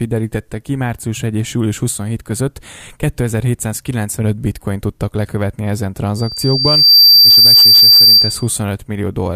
derítette ki március 1 és július 27 között 2795 bitcoin tudtak lekövetni ezen tranzakciókban, és a becsések szerint ez 25 millió